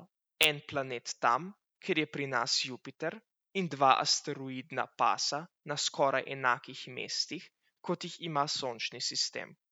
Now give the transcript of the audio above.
en planet tam, kjer je pri nas Jupiter, in dva asteroidna pasa na skoraj enakih mestih kot jih ima Sončni sistem.